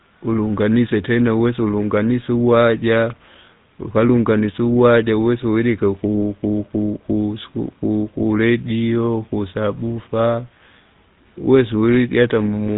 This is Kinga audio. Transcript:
ulunganise tena uwese ulunganise uwaja, ukalunganisa uwaja uwesa uvilike uku- uku- uku- ukusuku- ku- ku- kuredio kusabufa. Uwese uvulili ata mu-